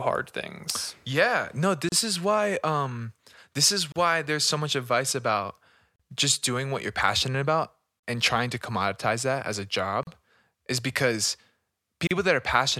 hard things. Yeah. No, this is why um this is why there's so much advice about just doing what you're passionate about and trying to commoditize that as a job is because people that are passionate